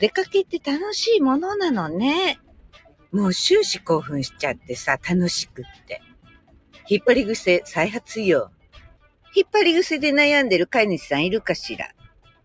出かけって楽しいものなのねもう終始興奮しちゃってさ楽しくって引っ張り癖再発よ引っ張り癖で悩んでる飼い主さんいるかしら